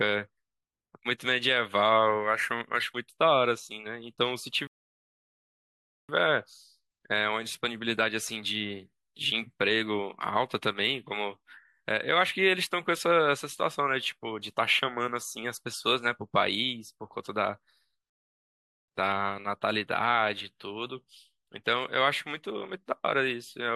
época muito medieval. Acho, acho muito da hora, assim, né? Então, se tiver. É uma disponibilidade assim de, de emprego alta também, como é, eu acho que eles estão com essa, essa situação, né? Tipo, de estar tá chamando assim as pessoas, né, pro país, por conta da, da natalidade e tudo. Então, eu acho muito, muito da hora isso.